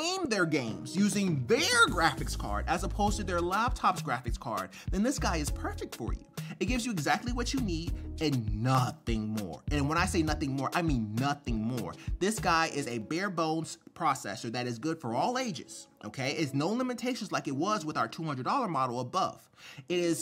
their games using their graphics card as opposed to their laptop's graphics card, then this guy is perfect for you. It gives you exactly what you need and nothing more. And when I say nothing more, I mean nothing more. This guy is a bare bones processor that is good for all ages, okay? It's no limitations like it was with our $200 model above. It is